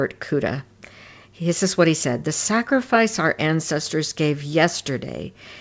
Kuda. This is what he said The sacrifice our ancestors gave yesterday